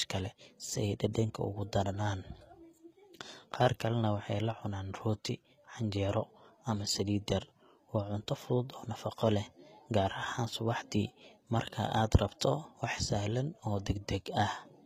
kale si ay dhadhanka ugu darnaan. Qaar kalena waxay la cunaan rooti, canjeero ama saliid yar. Waa cunto fudud oo nafaqo leh, gaar ahaan subaxdii markaad rabto wax sahlan oo deg deg ah.